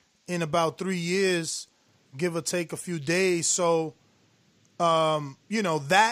in about three years, give or take a few days. So, um, you know, that